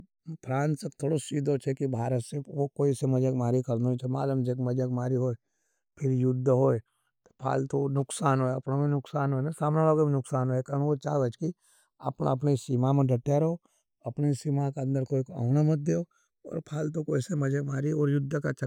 वो फालतो कोई से मजजग मारी है। और युद्धा की चक्कर में रहे तो नहीं। अपनी अपनी सीमा में डटे रहो, फालतू किसी से मगजमारी